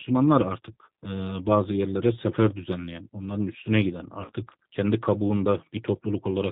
Müslümanlar artık e, bazı yerlere sefer düzenleyen, onların üstüne giden, artık kendi kabuğunda bir topluluk olarak